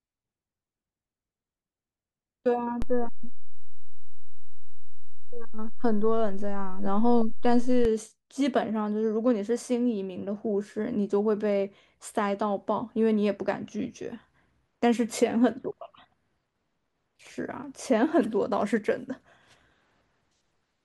对啊，对啊，很多人这样。然后，但是基本上就是，如果你是新移民的护士，你就会被塞到爆，因为你也不敢拒绝。但是钱很多，是啊，钱很多倒是真的。